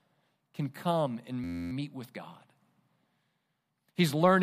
can come and meet with God. He's